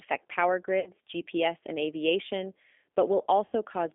affect power grids, GPS, and aviation, but will also cause